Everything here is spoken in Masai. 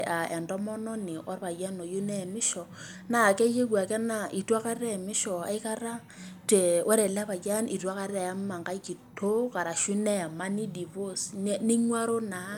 aa entomononi o lpayian oyieu neamisho naa keyieu ake naa eitu eyamisho aikata ore ele payian eitu aikata eyam enkae kitok arashu neyama niguaro naa